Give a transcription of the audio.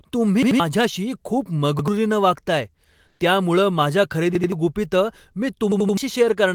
तुम्ही माझ्याशी खूप मगरूरीनं वागताय, त्यामुळं माझ्या खरेदीची गुपितं मी तुमच्याशी शेअर करणार